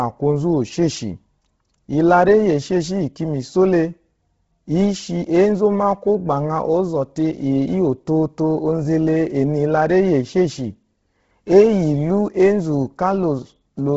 kwu onzu úwù úwèshêshì. Ìyelaréyi íyèshêshì íyì ki ŋì só le ìí shi èénzù ó má kwɔ́gbà ŋa, oó zɔ́ te,”èèè, íyì òtoto, onzu ele è yi mu ìwo laréyi íyì èshêshì. Énzú mú énzù kála ò s